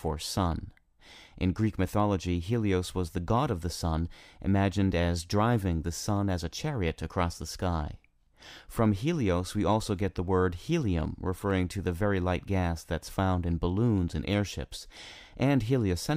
for sun. In Greek mythology, Helios was the god of the sun, imagined as driving the sun as a chariot across the sky. From helios, we also get the word helium, referring to the very light gas that's found in balloons and airships, and heliocentric,